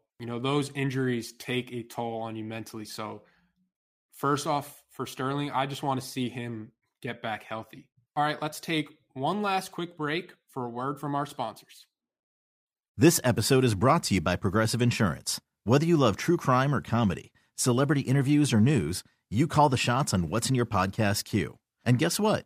you know, those injuries take a toll on you mentally. So, first off, for Sterling, I just want to see him get back healthy. All right, let's take one last quick break for a word from our sponsors. This episode is brought to you by Progressive Insurance. Whether you love true crime or comedy, celebrity interviews or news, you call the shots on what's in your podcast queue. And guess what?